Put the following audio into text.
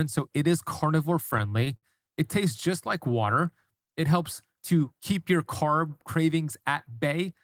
so it is carnivore friendly. It tastes just like water. It helps to keep your carb cravings at bay